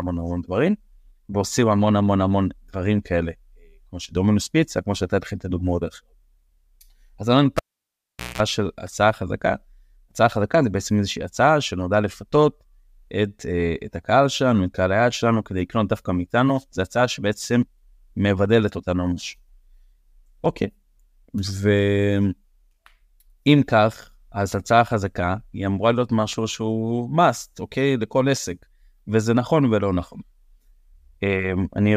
המון המון דברים, ועושים המון המון המון דברים כאלה, כמו שדומינוס פיצה, כמו שאתה התחיל את הדוגמאות האלה. אז אני פעם של הצעה חזקה. הצעה חזקה זה בעצם איזושהי הצעה שנועדה לפתות את, אה, את הקהל שלנו, את קהל היעד שלנו, כדי לקנות דווקא מאיתנו, זו הצעה שבעצם מבדלת אותנו ממש. אוקיי. ואם כך, אז הצעה חזקה היא אמורה להיות משהו שהוא must, אוקיי? לכל עסק. וזה נכון ולא נכון. אמ, אני